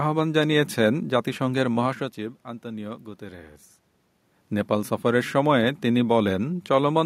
আহ্বান জানিয়েছেন জাতিসংঘের মহাসচিব আন্তনিও গুতেরেস নেপাল সফরের সময়ে তিনি বলেন চলমান